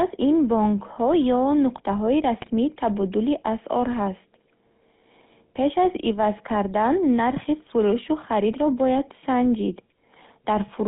ин бонкҳо ё нуқтаҳои расмии табодули асъор ҳаст. Пеш аз иваз кардан нархи фурӯшу харидро бояд санҷид. Дар